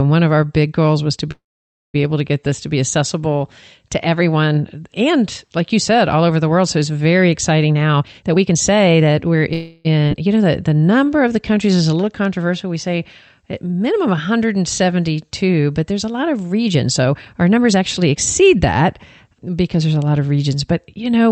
And one of our big goals was to be able to get this to be accessible to everyone and, like you said, all over the world. So it's very exciting now that we can say that we're in, you know, the, the number of the countries is a little controversial. We say at minimum 172, but there's a lot of regions. So our numbers actually exceed that because there's a lot of regions. But you know,